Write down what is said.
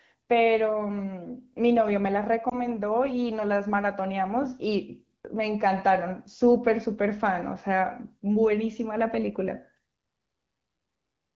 pero mm, mi novio me las recomendó y nos las maratoneamos y me encantaron, súper, súper fan, o sea, buenísima la película.